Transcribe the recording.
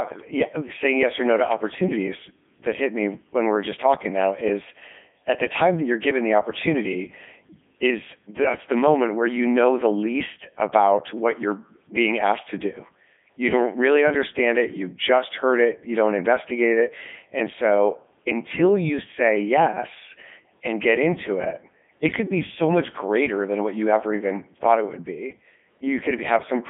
saying yes or no to opportunities that hit me when we were just talking now is at the time that you're given the opportunity is that's the moment where you know the least about what you're being asked to do. You yeah. don't really understand it. You've just heard it. You don't investigate it. And so until you say yes and get into it, it could be so much greater than what you ever even thought it would be. You could have some